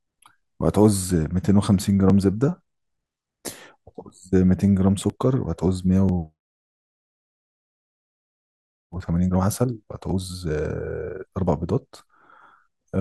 وهتعوز 250 جرام زبدة وهتعوز 200 جرام سكر وهتعوز 180 جرام عسل وهتعوز آه أربع بيضات